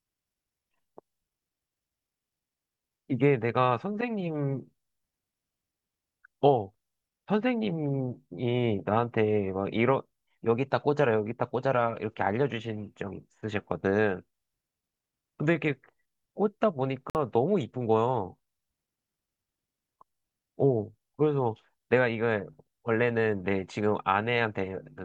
이게 내가 선생님, 어, 선생님이 나한테 막 이러, 여기다 꽂아라, 여기다 꽂아라, 이렇게 알려주신 적 있으셨거든. 근데 이렇게 꽂다 보니까 너무 이쁜 거야. 어, 그래서 내가 이걸 원래는 내 지금 아내한테 그